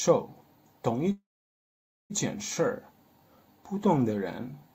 受。懂一件事儿，不懂的人